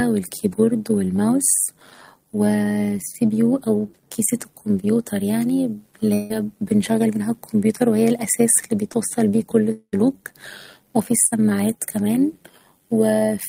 و الكيبورد و الماوس و السيبيوه او كيسة الكمبيوتر يعني اللي هي بنشغل منها الكمبيوتر و هي الأساس اللي بيتوصل بيه كل السلوك و في السماعات كمان و